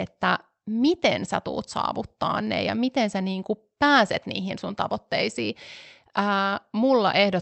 että miten sä tuut saavuttaa ne ja miten sä niin kuin pääset niihin sun tavoitteisiin. Ää, mulla